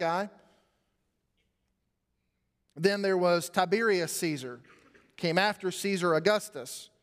guy? Then there was Tiberius Caesar, came after Caesar Augustus.